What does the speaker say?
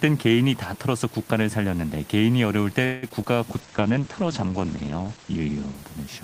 땐 개인이 다틀어서 국가를 살렸는데 개인이 어려울 때 국가 곳간은 틀어 잠궜네요. 유유